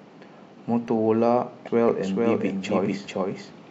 Motorola Acwell and Bibik's Choice